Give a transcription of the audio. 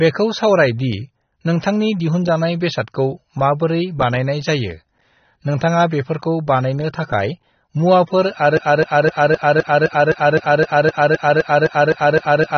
"बेखौ सावराय दि नोंथांनि दिहुनजानाय बेसादखौ माबोरै बानायनाय जायो, नोंथाङा बेफोरखौ बानायनो थाखाय मुवाफोर आरो